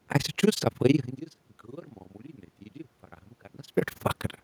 اسہ چھ صفائی ہنٛدس غٲر معمولی نٔتیٖجہٕ فراہم کرنس پؠٹھ فخر۔